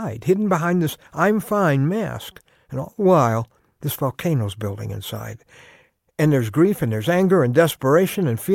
hidden behind this I'm fine mask. And all the while, this volcano's building inside. And there's grief and there's anger and desperation and